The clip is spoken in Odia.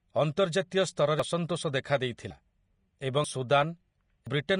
ଅନ୍ତର୍ଜାତୀୟ ସ୍ତରରେ ଅସନ୍ତୋଷ ଦେଖାଦେଇଥିଲା ଏବଂ ସୁଦାନ୍ ବ୍ରିଟେନ୍